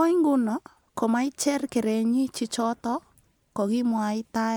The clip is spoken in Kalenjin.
Agoi nguno ko maicher kerenyi chichoto kokimwaitae,